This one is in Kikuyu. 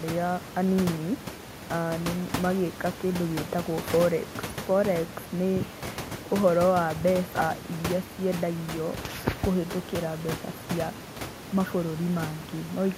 arĩa anini, magĩka kĩndũ gĩtagwo forex, forex nĩ ũhoro wa mbeca iria ciendagio kũhĩtũkĩra mbeca cia mabũrũri mangĩ, no